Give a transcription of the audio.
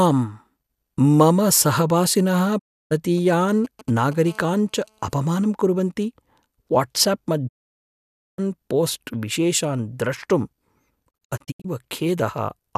मम सहवासिनः भारतीयान् नागरिकान् च अपमानं कुर्वन्ति वाट्साप् मध्ये पोस्ट् विशेषान् द्रष्टुम् अतीव खेदः